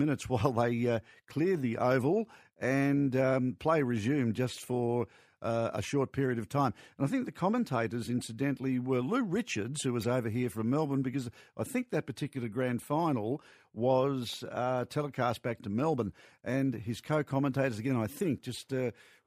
minutes while they uh, cleared the oval and um, play resumed just for uh, a short period of time. And I think the commentators, incidentally, were Lou Richards, who was over here from Melbourne, because I think that particular grand final was uh, telecast back to Melbourne. And his co commentators, again, I think, just uh,